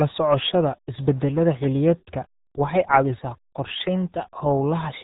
socoshada isbeddellada xilliyeedka waxay caawisaa qorshaynta hawlaha